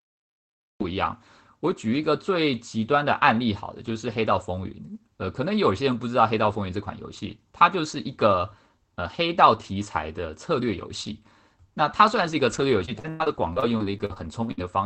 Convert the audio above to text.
可不一样。我举一个最极端的案例，好的，就是《黑道风云》。呃，可能有些人不知道《黑道风云》这款游戏，它就是一个。呃，黑道题材的策略游戏，那它虽然是一个策略游戏，但是它的广告用了一个很聪明的方